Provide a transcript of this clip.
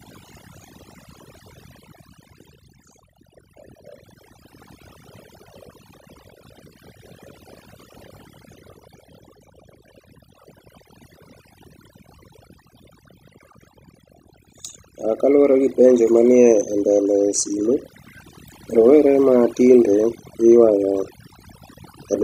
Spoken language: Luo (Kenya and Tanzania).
Ah, kaluwore gi penjo manie e mbele simu, rowere ma tinde iywao kod